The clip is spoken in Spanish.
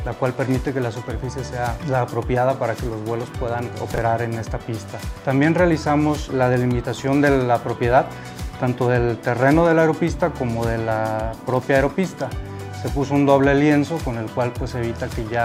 la cual permite que la superficie sea la apropiada para que los vuelos puedan operar en esta pista. También realizamos la delimitación de la propiedad, tanto del terreno de la aeropista como de la propia aeropista. Se puso un doble lienzo con el cual pues evita que ya